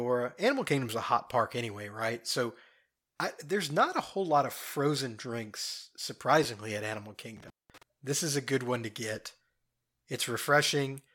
Animal Kingdom's a hot park anyway, right? So I, there's not a whole lot of frozen drinks, surprisingly, at Animal Kingdom. This is a good one to get. It's refreshing.